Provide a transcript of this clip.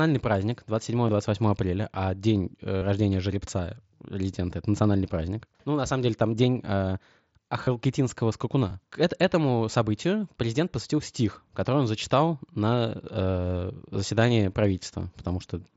праздник 27-28 апреля, а день э, рождения жеребца резидента это национальный праздник. Ну, на самом деле, там день э, Ахалкитинского скакуна. К этому событию президент посвятил стих, который он зачитал на э, заседании правительства, потому что